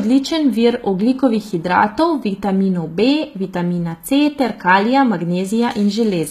odličen vir ogljikovih hidratov, vitaminov B, vitamina C ter kalija, magnezija in železa.